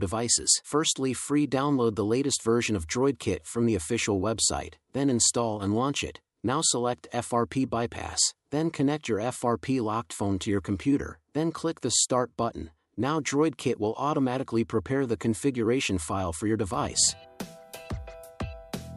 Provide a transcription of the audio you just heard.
devices. Firstly free download the latest version of DroidKit from the official website, then install and launch it. Now select FRP bypass, then connect your FRP locked phone to your computer, then click the Start button. Now DroidKit will automatically prepare the configuration file for your device.